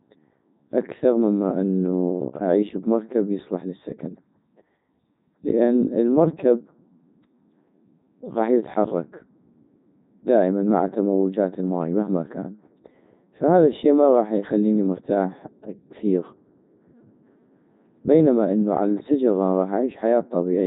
اكثغ مما انو اعيش بمركب يصلح للسكن - لان المركب غاح يتحرك دائما مع الموجات الماي مهما كان، فهذا الشي ما غاح يخليني مرتاح كثيغ - بينما انو عالسجغة غاح أعيش حياة طبيعية